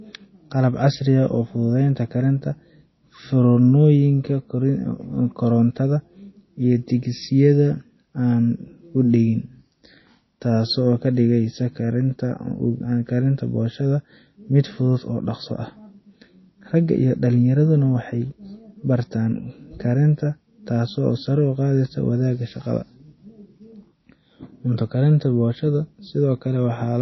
qalab casri ah oo fududeeya karinta sida foornooyinka korontada iyo digsiyaal aan ku dhegin, taasoo ka dhigeysa karinta boshoda mid fudud oo dhaqso ah. Ragga iyo dhallinyaraduna hadda waxay bartaan karinta, taasoo sare u qaaday wadaagga shaqada guriga. Cunto karinta boshoda sidoo kale